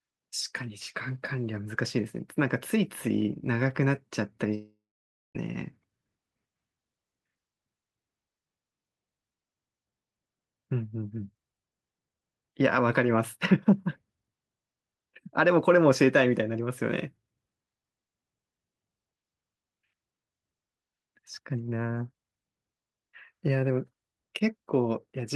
確かに時間管理は難しいですね。なんかついつい長くなっちゃったりね。うんうんうん。いや、わかります。あれもこれも教えたいみたいになりますよね。確かにな。いや、でも、結構、いや、